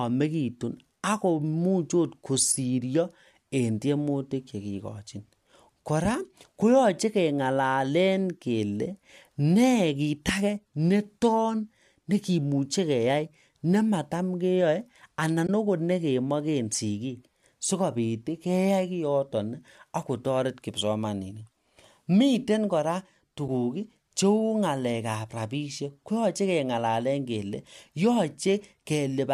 kongamekitun akomuch kosirio en tiemutuk chegikojin kora koyoche kengalalen kele nee kit ake neton nekimuche keyai nemadam keyoe anan okot negemogen sigiik sikobit keyai kioton akotoret kipsomaninik miten kora tuguk cheu rapisiek koyoche kengalalen kele yoche gelipanda